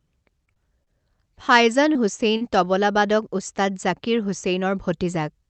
ফাইজান হুছেইন তবলা বাদক উস্তাদ জাকিৰ হুছেইনৰ ভতিজাক।